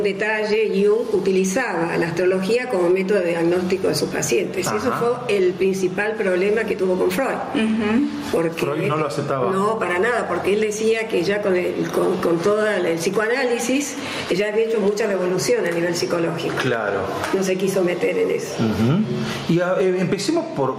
detalle, Jung utilizaba la astrología como método de diagnóstico de sus pacientes. Y Eso fue el principal problema que tuvo con Freud. porque Freud no lo aceptaba. No, para nada, porque él decía que ya con, con, todo el, psicoanálisis ya había hecho mucha revolución a nivel psicológico. Claro. No se quiso meter en eso. Y ah, eh, empecemos por,